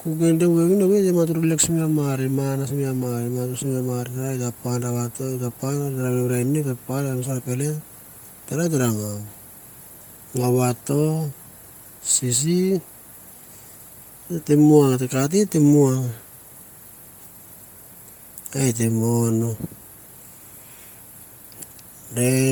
et te relax matur sim amair et te panda et tera ngau ngau vato sisi a et te muang.